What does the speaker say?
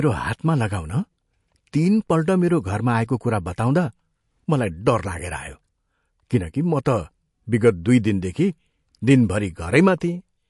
मेरो हातमा लगाउन तिनपल्ट मेरो घरमा आएको कुरा बताउँदा मलाई डर लागेर आयो। किनकि म त विगत दुई दिनदेखि दिनभरि घरैमा थिएँ।